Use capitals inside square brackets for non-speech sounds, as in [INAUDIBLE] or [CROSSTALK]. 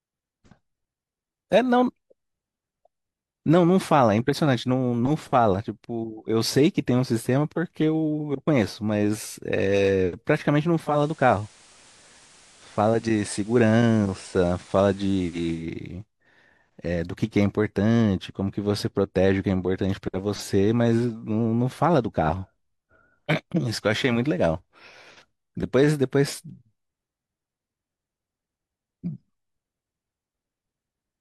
É, não, Não, não fala, é impressionante, não, não fala. Tipo, eu sei que tem um sistema porque eu, eu conheço, mas é, praticamente não fala do carro. Fala de segurança, fala de é, do que que é importante, como que você protege o que é importante pra você, mas não, não fala do carro. [LAUGHS] Isso que eu achei muito legal. Depois, depois,